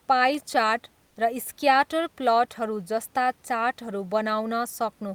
पाई chart, र scatter प्लटहरू जस्ता चार्टहरू बनाउन